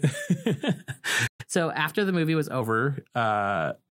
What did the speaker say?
so after the movie was over, uh, he